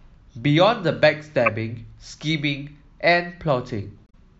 beyond the backstabbing scheming and plotting